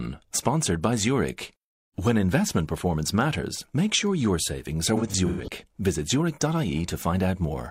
sponsored by Zurich. When investment performance matters, make sure your savings are with Zurich. Visit zurich.ie to find out more.